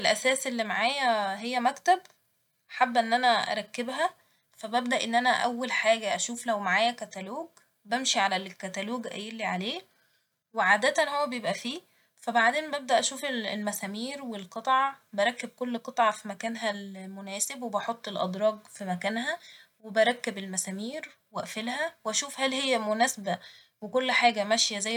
الأثاث اللي معايا هي مكتب ، حابه إن أنا أركبها ، فببدأ إن أنا أول حاجة أشوف لو معايا كتالوج ، بمشي على اللي الكتالوج قايلي عليه وعادة هو بيبقى فيه فبعدين ببدأ أشوف المسامير والقطع ، بركب كل قطعة في مكانها المناسب وبحط الأدراج في مكانها ، وبركب المسامير وأقفلها وأِشوف هل هي مناسبة وكل حاجة ماشية زي